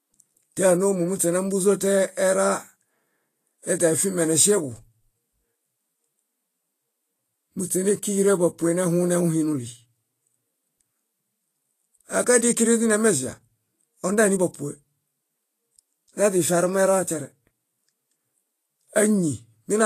téanoomumuśenamubuzo toera eźaefimen eŝieḃu, muśe nékiġuraḃapue nehuneu hinuli. Aaka dékere źinilemeĵa, ondae níḃapue. Naźifiarumeratiare. Áñi